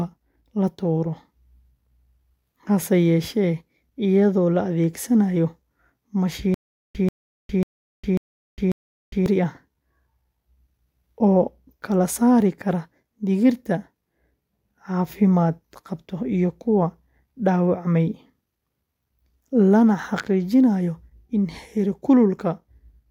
la tuuro. Hase yeeshee, iyadoo la adeegsanayo mashiinno casri ah oo kala saari kara digirta caafimaad qabta iyo kuwa dhaawacmay, lana xaqiijinayo in heer kulka,